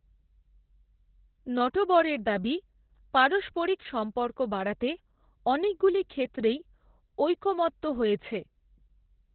নটবরের দাবিপারস্পরিক সম্পর্ক বাড়াতেঅনেকগুলি ক্ষেত্রেইঐকমত্য হয়েছে